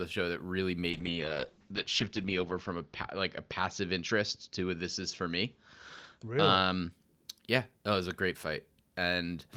the show that really made me, uh, that shifted me over from a pa- like a passive interest to a, this is for me. Really? Um, yeah, that was a great fight, and